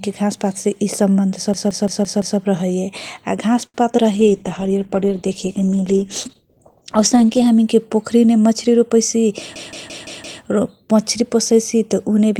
के यिसे सम्बन्ध सब रहैये । आ खास पात रही तँ हरीयर परीयर देखेके मिली, औसनके हमीनके मछरी पोछैछि त उने भी